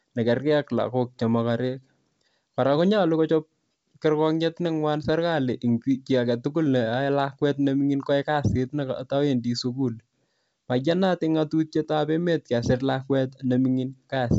nekergei ak lakok chemokorek kora konyolu kochop kerkonyet neng'wan serikali eng' chi agetugul neoei lakwet neming'in koyai kasit nekata wendi sukul maiyanat eng ng'atutyetab emet keser lakwet neming'in kasit